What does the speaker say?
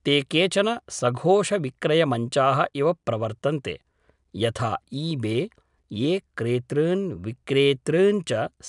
ते केचन सघोषविक्रयमञ्चाः इव प्रवर्तन्ते, यथा ई बे, ये क्रेतॄन् विक्रेतॄन् च